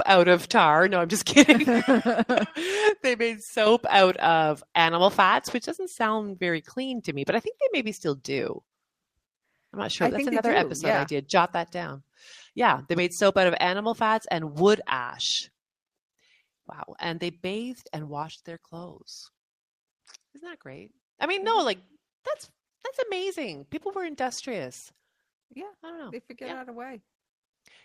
out of tar. No, I'm just kidding. they made soap out of animal fats, which doesn't sound very clean to me, but I think they maybe still do. I'm not sure. I That's another episode yeah. idea. Jot that down. Yeah, they made soap out of animal fats and wood ash. Wow. And they bathed and washed their clothes. Isn't that great? I mean, no, like that's that's amazing. People were industrious. Yeah, I don't know. They figured yeah. out a way.